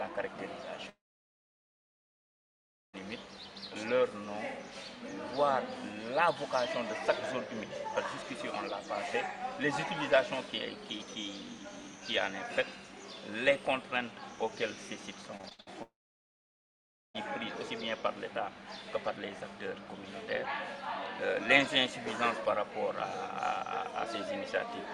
la caractérisation humides, leur nom, voir la vocation de chaque zone humide, parce que jusqu'ici on l'a pas les utilisations qui, qui, en est faites, les contraintes auxquelles ces sites sont, prises aussi bien par l'État que par les acteurs communautaires, euh, les insuffisances par rapport à, ces initiatives